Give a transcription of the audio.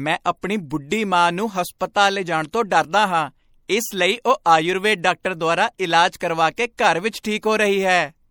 ਮੈਂ ਆਪਣੀ ਬੁੱਢੀ ਮਾਂ ਨੂੰ ਹਸਪਤਾਲ ਲਿਜਾਣ ਤੋਂ ਡਰਦਾ ਹਾਂ, ਇਸ ਲਈ ਉਹ ਆਯੁਰਵੇਦ ਡਾਕਟਰ ਦੁਆਰਾ ਇਲਾਜ ਕਰਵਾ ਕੇ ਘਰ ਵਿੱਚ ਠੀਕ ਹੋ ਰਹੀ ਹੈ।